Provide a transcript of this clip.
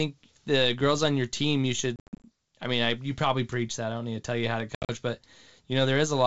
think the girls on your team, you should, I mean, I, you probably preach that. I don't need to tell you how to coach, but, you know, there is a lot